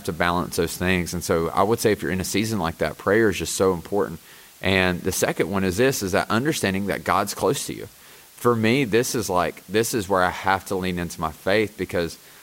to balance those things. And so I would say if you're in a season like that, prayer is just so important. And the second one is this is that understanding that God's close to you. For me, this is like this is where I have to lean into my faith because